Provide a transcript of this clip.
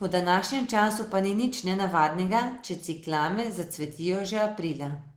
V današnjem času pa ni nič nenavadnega, če ciklame zacvetijo že aprila.